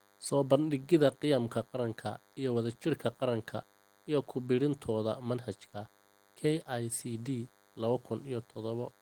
Soo bandhigida qiyamka qaranka iyo wadajirka qaranka iyo ku biirintooda manhajka (KICD lawa kun iyo tadhawo